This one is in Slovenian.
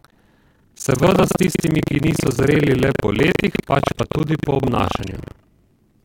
Seveda s tistimi, ki niso zreli le po letih, pač pa tudi po obnašanju.